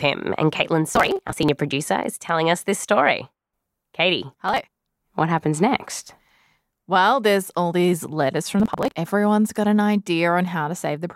him, and Kaitlyn Sawrey, our senior producer, is telling us this story. Katie. Hello. What happens next? Well, there's all these letters from the public. Everyone's got an idea on how to save the